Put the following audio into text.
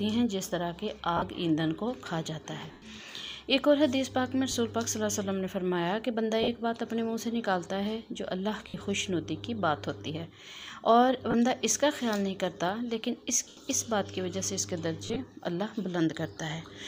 हैं जिस तरह के आग ईंधन को खा जाता है एक और हदीस पाक में रसूल पाक वसल्लम ने फरमाया कि बंदा एक बात अपने मुंह से निकालता है जो अल्लाह खुशनुदी की बात होती है और बंदा इसका ख्याल नहीं करता लेकिन इसकी इस बात की वजह से इसके दर्जे अल्लाह बुलंद करता है